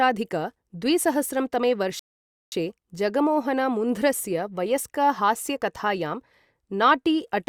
द्विसहस्रं तमे वर्षे जगमोहनमुन्ध्रस्य वयस्कहास्यकथायां नॉटी अट